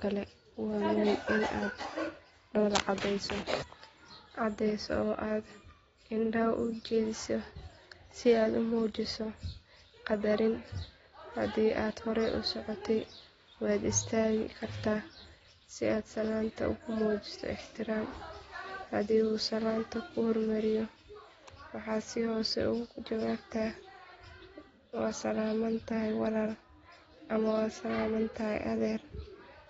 kale waa muhiim in aad dhoolla caddeyso oo aad indhaha u jeediso si aad muujiso qadarin hadii aad horay u socotay waad istaagi kartaa si aad salaanta ugu muujiso ixtiraam haddii uu salaanta kuu hormariyo waxaad si hoose ugu jawaabtaa waad salaamantahay walaal ama waad salaamantahay adeer